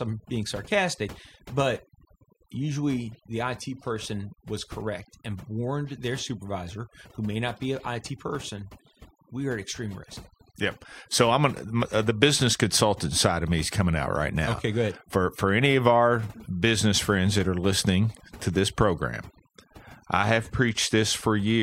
I'm being sarcastic, but usually the IT person was correct and warned their supervisor, who may not be an IT person, we are at extreme risk. Yep. So I'm uh, the business consultant side of me is coming out right now. Okay, good. For for any of our business friends that are listening to this program, I have preached this for